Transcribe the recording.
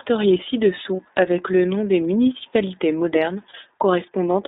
répertoriées ci-dessous avec le nom des municipalités modernes correspondantes